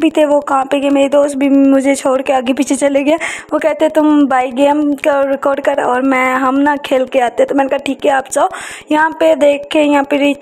भी थे वो कहाँ पे गए मेरे दोस्त भी मुझे छोड़ के आगे पीछे चले गए वो कहते तुम बाई गेम का रिकॉर्ड कर और मैं हम ना खेल के आते तो मैंने कहा ठीक है आप जाओ यहाँ पे देख के यहाँ पे रिच